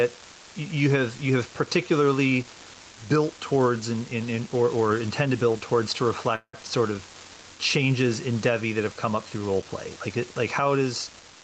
that you have you have particularly built towards and in, in, or or intend to build towards to reflect sort of changes in Devi that have come up through role play? Like like how does